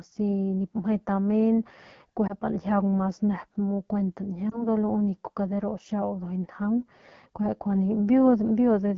nip mje tamen kueje pa nljiaung nep mas kuent njiang lo unico de ru xiau ndujuy njaung kueje mbiu mbiu ndujuy